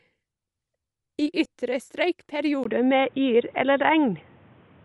I ytre strøk perioder med yr eller regn.